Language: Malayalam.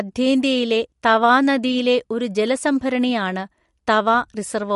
മദ്ധ്യേന്ത്യയിലെ തവാ നദിയിലെ ഒരു ജലസംഭരണിയാണ് തവ റിസർവോയർ.